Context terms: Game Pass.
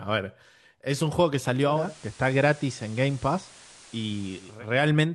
a ver, es un juego que salió ahora, que está gratis en Game Pass y realmente